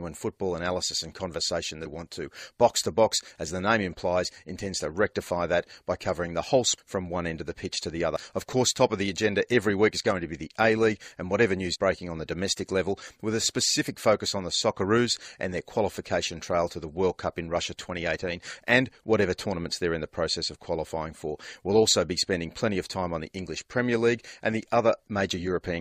football analysis and conversation that want to. Box to Box, as the name implies, intends to rectify that by covering the whole spectrum from one end of the pitch to the other. Of course, top of the agenda every week is going to be the A League and whatever news breaking on the domestic level, with a specific focus on the Socceroos and their qualification trail to the World Cup in Russia 2018 and whatever tournaments they're in the process of qualifying for. We'll also be spending plenty of time on the English Premier League and the other major European